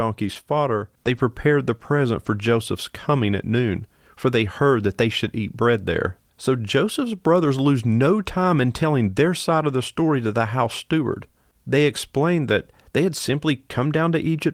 donkeys fodder, they prepared the present for Joseph's coming at noon, for they heard that they should eat bread there. So Joseph's brothers lose no time in telling their side of the story to the house steward. They explained that they had simply come down to Egypt